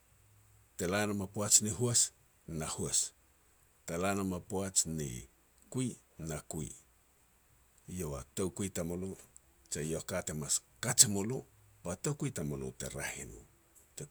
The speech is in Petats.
te la nam a poaj ni huas, na huas, te la nam a poaj ni kui, na kui, eiau a toukui tamulo, je eiau a ka te mas kaj e mulo, ba toukui tamulo te raeh i no, te